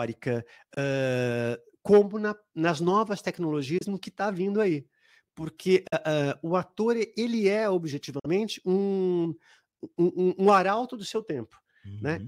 histórica, uh, como na, nas novas tecnologias no que está vindo aí. Porque uh, o ator, ele é objetivamente um, um, um arauto do seu tempo. Né? Uhum. Né?